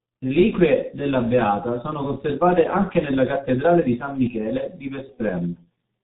Reliquie della beata sono conservate anche nella Cattedrale di San Michele di Veszprém.